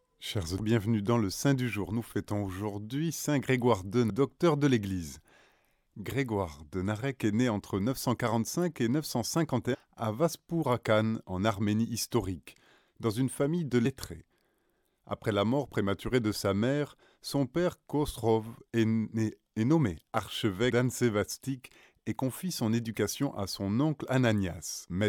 Chers bienvenue dans le Saint du jour. Nous fêtons aujourd'hui Saint Grégoire de docteur de l'Église. Grégoire de Narek est né entre 945 et 951 à Vaspourakan, en Arménie historique, dans une famille de lettrés. Après la mort prématurée de sa mère, son père Kostrov est, est nommé archevêque d'Ansevastik et confie son éducation à son oncle Ananias,